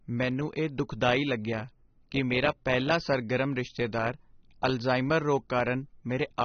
ਮੈਨੂੰ ਇਹ ਦੁਖਦਾਈ ਲੱਗਿਆ ਕਿ ਮੇਰਾ ਪਹਿਲਾਂ ਸਰਗਰਮ ਰਿਸ਼ਤੇਦਾਰ ਅਲਜ਼ਾਈਮਰ ਰੋਗ ਕਾਰਨ ਮੇਰੇ